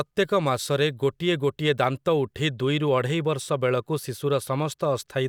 ପ୍ରତ୍ୟେକ ମାସରେ ଗୋଟିଏ ଗୋଟିଏ ଦାନ୍ତ ଉଠି ଦୁଇରୁ ଅଢ଼େଇ ବର୍ଷ ବେଳକୁ ଶିଶୁର ସମସ୍ତ ଅସ୍ଥାୟୀ